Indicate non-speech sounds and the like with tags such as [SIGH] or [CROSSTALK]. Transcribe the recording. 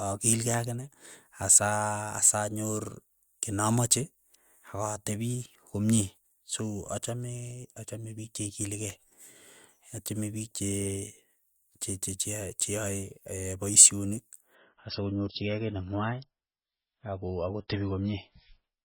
akilkei akine asaa asanyor kiy namache, akatepi komye, so achame achame piik che ikilikei, achame piik che che- che yae che yae [HESITATION] paishonik asokonyorchikei kiy neng'wai ako- akotepi komye.